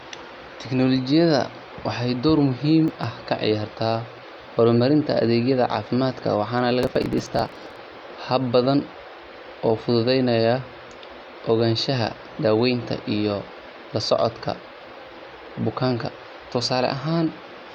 Tiknoolajiyadda waxey door muhima ah ka ciyaarata hormarinta adeegyada caafimadka waaxan laga faiidheysa haab baadan oo fudaadeyna ogansha iyo daweyta iyo la socodka bukanka tusaala ahaan